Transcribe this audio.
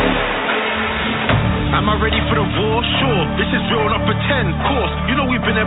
This is real, not pretend. Course, you know we've been there